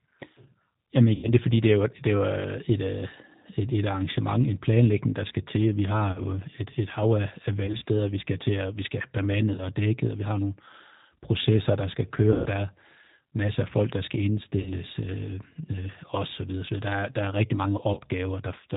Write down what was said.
Jamen igen, det er fordi, det er jo, det er jo øh, et, øh, et, et arrangement, en planlægning, der skal til. Vi har jo et, et hav af, af valgsteder, vi skal til, at vi skal have bemandet og dækket, og vi har nogle processer, der skal køre, der er masser af folk, der skal indstilles, øh, øh, og så videre, så videre. Der, er, der er rigtig mange opgaver, der, der